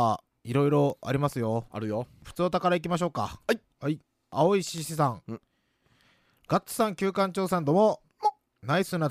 はいろいろありますよ。あるよ。普通お宝行きましょうか。はい。はい。青い獅子さん。うん、ガッツさん休館長さんどうも。ナイスな